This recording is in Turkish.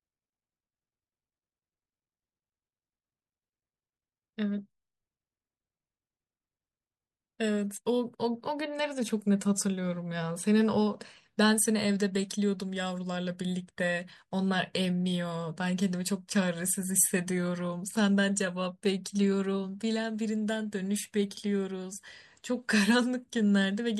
Evet. Evet, o, o, o günleri de çok net hatırlıyorum ya. Senin o ben seni evde bekliyordum yavrularla birlikte. Onlar emmiyor. Ben kendimi çok çaresiz hissediyorum. Senden cevap bekliyorum. Bilen birinden dönüş bekliyoruz. Çok karanlık günlerdi ve